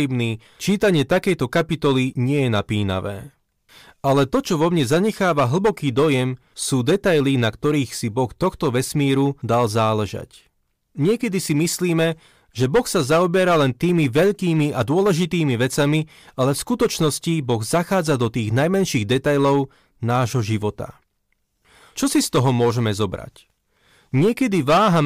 úprimný, čítanie takejto kapitoly nie je napínavé. Ale to, čo vo mne zanecháva hlboký dojem, sú detaily, na ktorých si Boh tohto vesmíru dal záležať. Niekedy si myslíme, že Boh sa zaoberá len tými veľkými a dôležitými vecami, ale v skutočnosti Boh zachádza do tých najmenších detailov nášho života. Čo si z toho môžeme zobrať? Niekedy váhame,